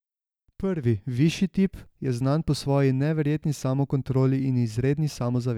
Prvi, višji tip, je znan po svoji neverjetni samokontroli in izredni samozavesti.